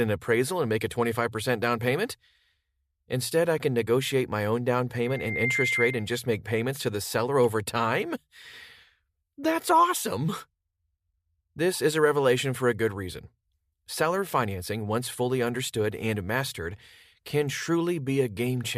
an appraisal, and make a 25% down payment? Instead, I can negotiate my own down payment and interest rate and just make payments to the seller over time? That's awesome! This is a revelation for a good reason. Seller financing, once fully understood and mastered, can truly be a game